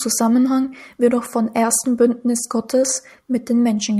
Zusammenhang wird auch vom „Ersten Bündnis Gottes“ mit den Menschen